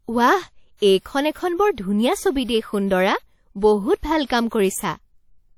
ৱাহ! এইখন এখন বৰ ধুনীয়া ছবি দেই সুন্দৰা! বহুত ভাল কাম কৰিছা।